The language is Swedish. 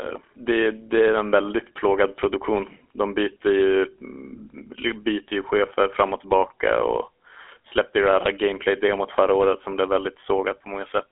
det, det, är en väldigt plågad produktion. De byter ju, byter ju chefer fram och tillbaka och släppte ju det här gameplay-demot förra året som blev väldigt sågat på många sätt.